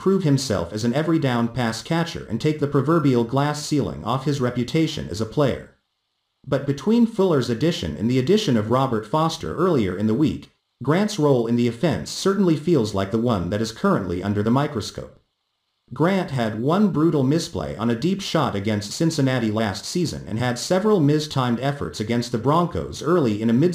prove himself as an every-down pass catcher and take the proverbial glass ceiling off his reputation as a player. But between Fuller's addition and the addition of Robert Foster earlier in the week, Grant's role in the offense certainly feels like the one that is currently under the microscope. Grant had one brutal misplay on a deep shot against Cincinnati last season and had several mistimed efforts against the Broncos early in a